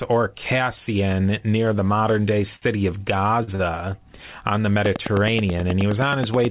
or Cassian near the modern day city of Gaza on the Mediterranean, and he was on his way to